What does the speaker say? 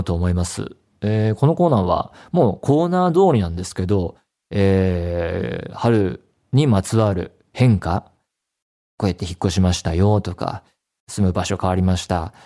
うと思います。えー、このコーナーはもうコーナー通りなんですけど、えー、春にまつわる変化こうやって引っ越しましたよとか、住む場所変わりました。